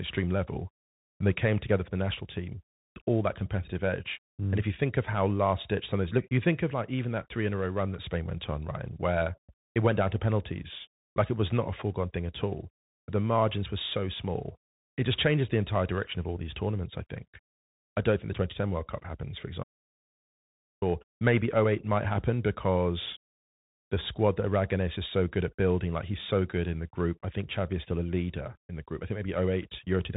extreme level, and they came together for the national team, all that competitive edge. Mm. And if you think of how last ditch some of those look, you think of like even that three in a row run that Spain went on, Ryan, where it went down to penalties. Like it was not a foregone thing at all. The margins were so small. It just changes the entire direction of all these tournaments, I think. I don't think the 2010 World Cup happens, for example. sure. Maybe 08 might happen because the squad that Aragonés is so good at building, like he's so good in the group. I think Xavi is still a leader in the group. I think maybe 08, Euro